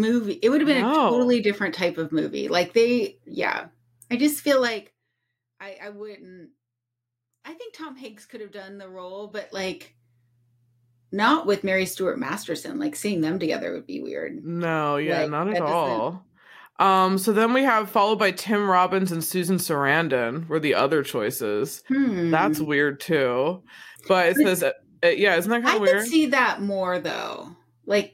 movie. It would have been no. a totally different type of movie. Like they, yeah. I just feel like I, I wouldn't. I think Tom Hanks could have done the role, but like not with Mary Stuart Masterson. Like seeing them together would be weird. No, yeah, like, not at all. Um, so then we have followed by Tim Robbins and Susan Sarandon were the other choices. Hmm. That's weird too. But it says, uh, it, yeah, isn't that kind of weird? I could see that more though. Like